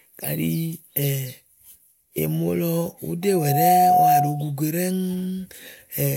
Kàɖi èmo lɔ ùú ɖewɛ̀ ɖɛ́ɛ́ ɔwɔ wa ɖòo gu uge ɖɛ́ŋúú